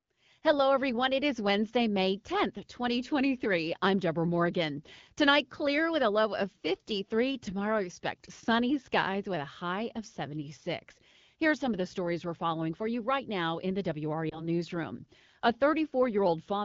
Hello, everyone. It is Wednesday, May 10th, 2023. I'm Deborah Morgan. Tonight, clear with a low of 53. Tomorrow, expect sunny skies with a high of 76. Here are some of the stories we're following for you right now in the WRAL newsroom. A 34 year old father